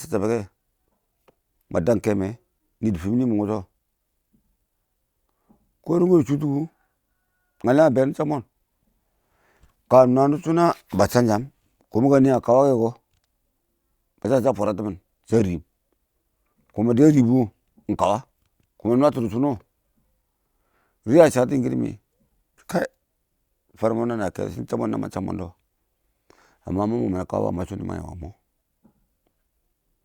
chabe kɛ na dɛb kɛ mwɛ nɪdɪ fibɪn nɪ mɪn wʊshɔ kə wɛ dɪ shʊtʊ kʊ ngalɛ namɪ bɛ chab mɛn kə nwan dɪ shʊn na ba chamb chamb kənɪ a kəwakɛ kɔ ma fʊ sham shɪ sha rɪm kɔn dɪya rɪbʊ iɪngkəwa wɪɪndɪ nwatɔ dɪ shʊn wɔ rɪ yadɪ shatɔ yikkidɪ mɛ kəɪ fanrmɛ wʊnɪ a nayɛ kɛ shɪn chamb mon wʊnɔ na ma chanb kɔn ma mang mɪnɛ kəwa kɔn shanɪ shʊn dɪ mang yɛ mɔ